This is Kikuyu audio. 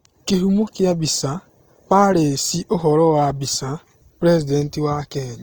Kĩhumo kia mbica, Palace Ũhoro wa mbica, President wa Kenya.